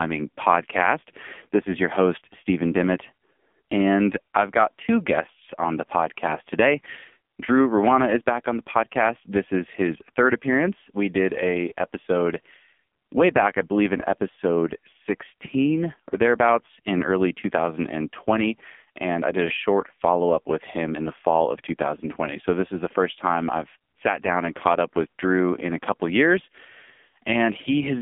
Climbing Podcast. This is your host, Stephen Dimmitt. And I've got two guests on the podcast today. Drew Ruana is back on the podcast. This is his third appearance. We did a episode way back, I believe in episode 16 or thereabouts in early 2020. And I did a short follow-up with him in the fall of 2020. So this is the first time I've sat down and caught up with Drew in a couple years. And he has